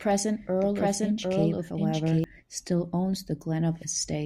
The present Earl of Inchcape, however, still owns the Glenapp Estate.